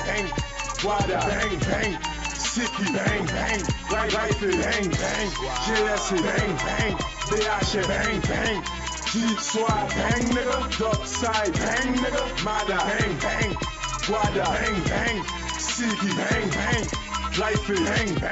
bang. Wada, bang, bang. Siiky, bang, bang. Right, right, bang, bang. JSC, bang, bang. DH, bang, bang. G swag, bang, nigga. Dog side, bang, nigga. Mada, bang, bang. Wada, bang, bang. Siiky, bang, bang. Life is bang,